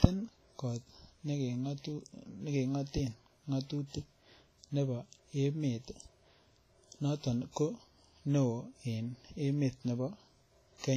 kot nekeng'oten ng'otutik nebo emet noton ko neo en emet nebo